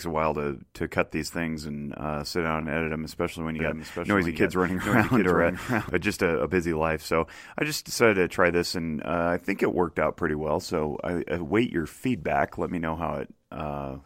a while to to cut these things and uh, sit down and edit them, especially when you got noisy kids running around or, a, a, just a, a, busy life. So I just decided to try this, and uh, I think it worked out pretty well. So I await your feedback. Let me know how it uh,